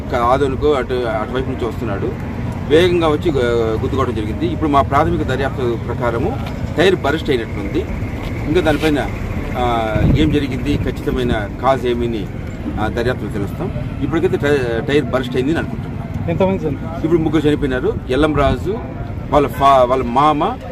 ఆదోనుకో అటు అటువైపు నుంచి వస్తున్నాడు వేగంగా వచ్చి గుద్దుకోవడం జరిగింది ఇప్పుడు మా ప్రాథమిక దర్యాప్తు ప్రకారము టైర్ బరెస్ట్ అయినట్లుంది ఇంకా దానిపైన ఏం జరిగింది ఖచ్చితమైన కాజ్ ఏమీ దర్యాప్తులు తెలుస్తాం ఇప్పటికైతే టైర్ బరెస్ట్ అయింది అనుకుంటున్నాం ఇప్పుడు ముగ్గురు చనిపోయినారు రాజు వాళ్ళ ఫా వాళ్ళ మామ